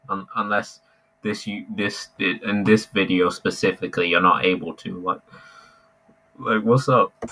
Un- unless this you this in this video specifically, you're not able to. Like, like what's up?